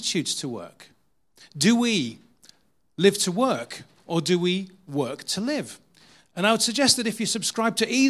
attitudes to work? Do we live to work or do we work to live? And I would suggest that if you subscribe to either